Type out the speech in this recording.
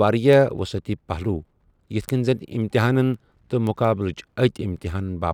وارِیاہ وُصعتی پہلوُ ، یِتھ كٕنہِ زن اِمتحانن تہٕ مُقابلہٕج ٲتی اِمتحانن